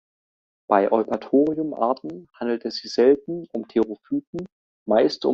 Bei "Eupatorium"-Arten handelt es sich selten um Therophyten, meist um